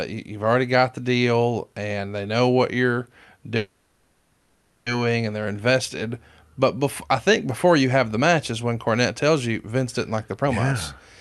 that you've already got the deal, and they know what you're doing, and they're invested but bef- I think before you have the match is when Cornette tells you Vince didn't like the promos. Yeah.